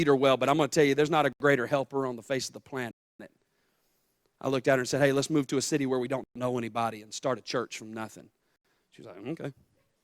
her well, but I'm going to tell you, there's not a greater helper on the face of the planet. I looked at her and said, Hey, let's move to a city where we don't know anybody and start a church from nothing. She was like, Okay.